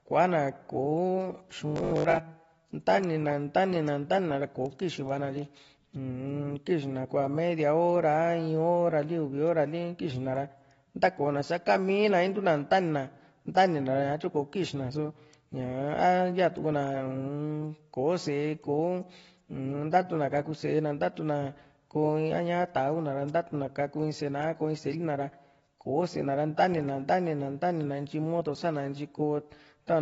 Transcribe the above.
kuana kò´o xu´un nùù ra ntaní na ntaní na ra kò´o kixi va´a na tyi uu-m kixi kua media hora a in hora a nti uvi hora li kixi na ra ntáko na saka mi´na intu na ntaní na ntaní ná tyo kò´o kixi na só ñaa a yaa tu´na kò´o sée ko ntaatu na kaku sée na ntatu na kò´o a ñá´a a tá´a kuna ra ntatuna kau in sée na a ko in sée li na ra kò´o s+ee na ra ntaní na ntaní na ntyi modo sá´na ntyi kó tava